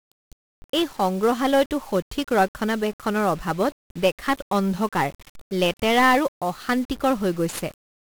এই সংগ্ৰহালয়টো সঠিক ৰক্ষণাবেক্ষণৰ অভাৱত দেখাত অন্ধকাৰ, লেতেৰা আৰু অশান্তিকৰ হৈ গৈছে।